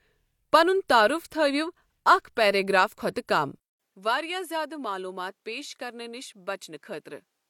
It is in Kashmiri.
پنُن تعارُف تٔھاوِو اکھ پیراگراف کھوتہٕ کم، واریاہ زیادٕ معلوٗمات پیش کرنہٕ نِش بچنہٕ خٲطرٕ ۔